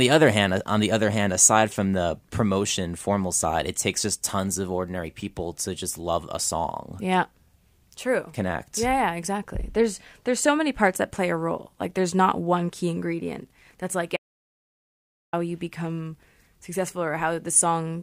the other hand, uh, on the other hand, aside from the promotion formal side, it takes just tons of ordinary people to just love a song. Yeah. True. Connect. Yeah, yeah, exactly. There's there's so many parts that play a role. Like there's not one key ingredient that's like, yeah, how you become successful or how the song